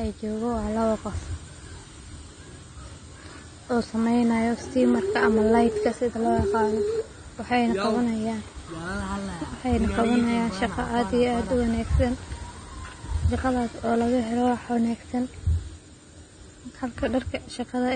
joogo waa lawa qof oo sameynayo stimarka ama litka. Dayactirka korontada waa shaqo muhiim ah oo u baahan xirfad sare, taxadar badan,